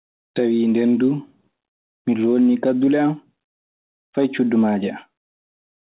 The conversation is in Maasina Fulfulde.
tawii nden duu mi loonii kaddule am fay cuddumaaje am.